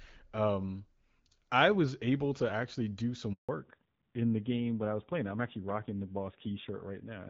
Um, I was able to actually do some work in the game when I was playing. I'm actually rocking the Boss Key shirt right now